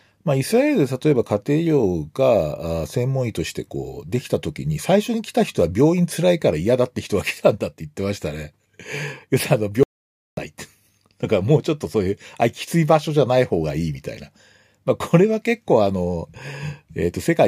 まあ、イスラエルで例えば家庭医療が専門医としてこう、できた時に、最初に来た人は病院辛いから嫌だって人は来たんだって言ってましたね。要するに、あの、病ないって。だからもうちょっとそういう、あ、きつい場所じゃない方がいいみたいな。まあ、これは結構あの、えっ、ー、と、世界